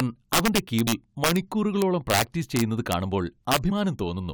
അവൻ്റെ കീബോഡിൽ മണിക്കൂറുകളോളം പ്രാക്ടീസ് ചെയ്യുന്നത് കാണുമ്പോൾ അഭിമാനം തോന്നുന്നു.